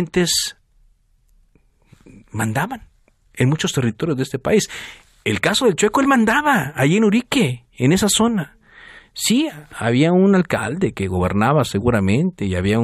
delincuentes mandaban en muchos territorios de este país. El caso del Chueco, él mandaba allí en Urique, en esa zona. Sí, había un alcalde que gobernaba seguramente y había